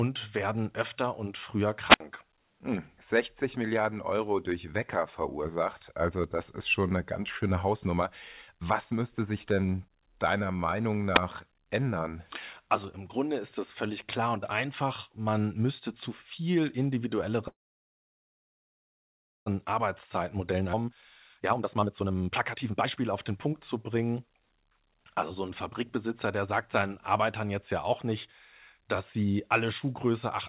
und werden öfter und früher krank. 60 hm. Milliarden Euro durch Wecker verursacht. Also das ist schon eine ganz schöne Hausnummer. Was müsste sich denn deiner Meinung nach ändern? Also im Grunde ist das völlig klar und einfach. Man müsste zu viel individuelleren Arbeitszeitmodellen als kommen. Ja, um das mal mit so einem plakativen Beispiel auf den Punkt zu bringen. Also so ein Fabrikbesitzer, der sagt seinen Arbeitern jetzt ja auch nicht, dass sie alle Schuhgröße